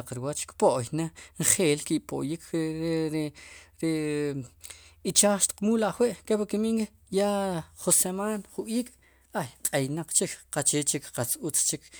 rwooch kpo'yne'njeel ki' po'yiik ri ichaaj xtiq muul ajwi' kopli kinb'iil nk'i ya jun semaan ju iik' hau q'eynaq chik qache chik qatz utz